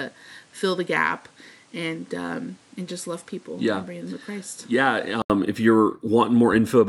fill the gap and um, and just love people yeah. and bring them to christ yeah um, if you're wanting more info